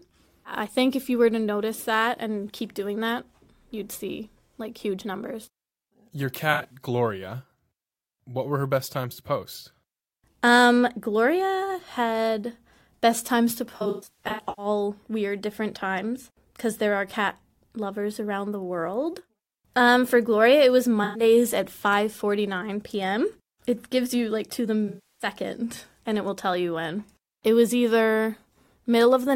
I think if you were to notice that and keep doing that, you'd see like huge numbers. Your cat Gloria, what were her best times to post? Um Gloria had best times to post at all weird different times because there are cat lovers around the world. Um, for Gloria, it was Mondays at 5:49 p.m. It gives you like to the second, and it will tell you when. It was either middle of the